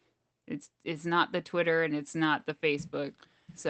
It's it's not the Twitter and it's not the Facebook.